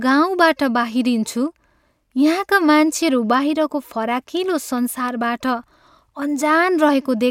गाउँबाट बाहिरिन्छु, यहाँका मान्छेहरू बाहिरको फराकिलो संसारबाट अनजान रहेको